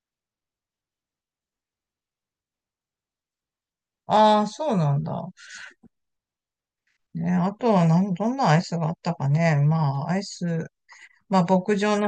ああ、そうなんだ。ね、あとはなん、どんなアイスがあったかね。まあ、アイス。まあ、牧場の